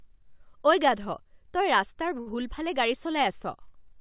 ঐ, গাধ। তই ৰাস্তাৰ ভুল ফালে গাড়ী চলাই আছ।